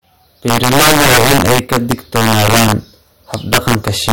Beeralayda waa in ay ka digtoonaadaan hab-dhaqanka